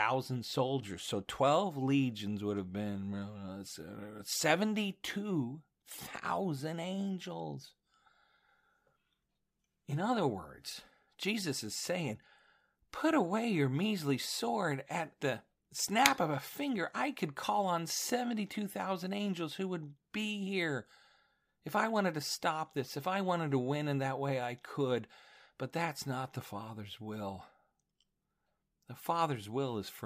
soldiers, so 12 legions would have been 72,000 angels. In other words, Jesus is saying, put away your measly sword at the snap of a finger, I could call on 72,000 angels who would be here. If I wanted to stop this, if I wanted to win in that way, I could. But that's not the Father's will. The Father's will is for